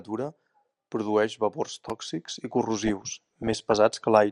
produeix vapors tòxics i corrosius, més pesats que l'aire.